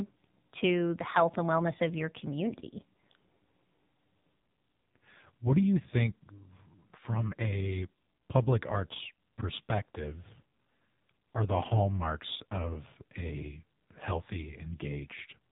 to the health and wellness of your community. What do you think from a public arts perspective are the hallmarks of a healthy, engaged